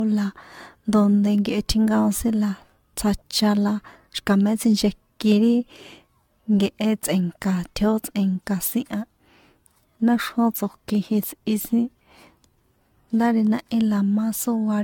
la donde nekehe tjinkaon sin la tsjacha la xi̱ka mé sinchekin ri nkehe tsꞌe̱nka ti ó tsꞌe̱nka̱ sin an náxrjón tso̱kin jitsꞌi sin ndá ri náhí la má sóá